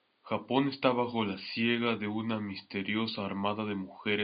Japón está bajo la siega de una misteriosa armada de mujeres